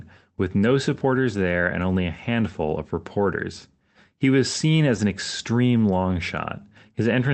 with no supporters there and only a handful of reporters. He was seen as an extreme long shot. His entrance